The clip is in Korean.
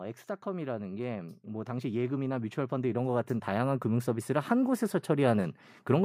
엑스타컴이라는 게 뭐 당시 예금이나 뮤추얼 펀드 이런 것 같은 다양한 금융 서비스를 한 곳에서 처리하는 그런